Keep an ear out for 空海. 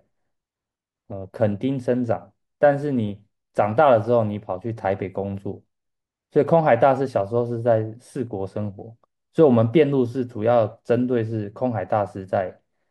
呃垦丁生长，但是你长大了之后你跑去台北工作，所以空海大师小时候是在四国生活，所以我们辩论是主要针对是空海大师在